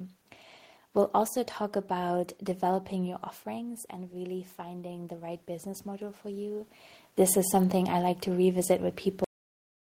We'll also talk about developing your offerings and really finding the right business model for you. This is something I like to revisit with people